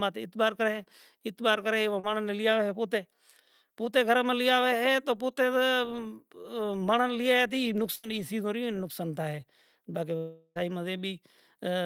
اعتبار کرے۔ اعتبار کرے ایوا ماڑاں نے لی آوے پوتے پوتے گھر ما لی آوے رے پوتے ماڑن لیائے دھی نقصان اسی بھریو نقصان تھائے باقی سائیں منے بھی